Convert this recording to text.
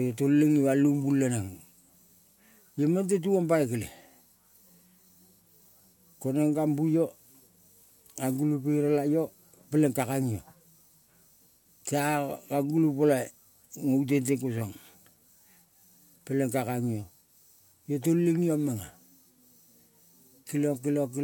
toleng ima le umbul leneng io meng tetuong paikele koneng gambu io. Gambulu pere laio peleng ka gong io ta, gangulu polai ngovung tente kosang peleng ka gang io. Io toleng iong menga, keliong, keliong,